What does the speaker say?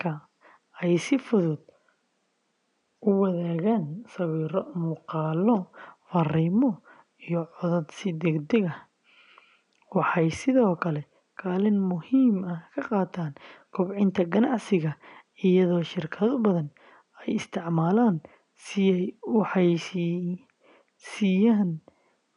ay si fudud u wadaagaan sawirro, muuqaallo, fariimo, iyo codad si degdeg ah. Waxay sidoo kale kaalin muhiim ah ka qaataan kobcinta ganacsiga iyadoo shirkado badan ay isticmaalaan si ay u xayeysiiyaan